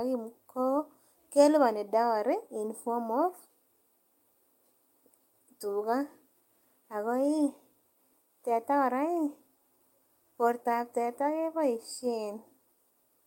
ko keliboni dowry in form of tuga ako ih teta kora ih bortab teta keboisien